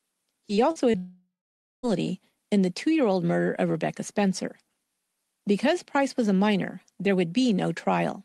He also responsibility in the two year old murder of Rebecca Spencer. Because Price was a minor, there would be no trial.